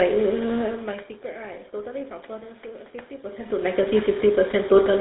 my uhh my secret right totally from uh fifty percent to negative fifty percent totally